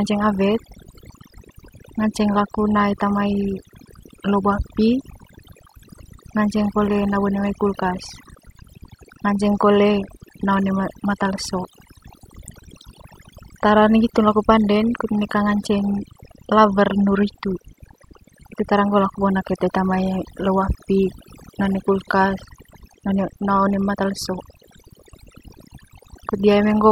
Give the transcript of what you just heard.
nganeng awet ngaceng laku na eta mai lobo api ngaceng kole na bone mai kulkas ngaceng kole na one mata leso tara ne ngitun laku panden kut neka lawer nuru hitu tara ngoon laku na beta mai lobo api na one kulkas na one mata leso kut diia eme ngo